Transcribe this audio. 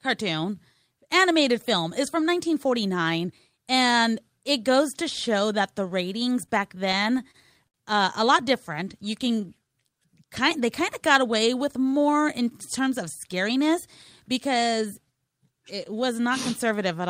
cartoon animated film is from 1949 and it goes to show that the ratings back then uh, a lot different. You can kind they kind of got away with more in terms of scariness because it was not conservative at